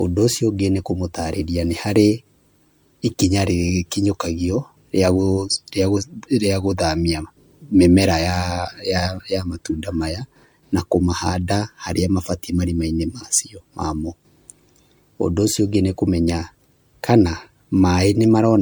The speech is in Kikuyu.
Ũndũ ũcio ũngĩ, nĩ kũmũtarĩria nĩ harĩ ikinya rĩkinyũkagio rĩa rĩa rĩa gũthamia mĩmera ya ya ya matunda maya, na kũmahanda harĩa mabatiĩ marima-inĩ macio mamo. Ũndũ ũcio ũngĩ nĩ kũmenya kana maĩ nĩmaroneka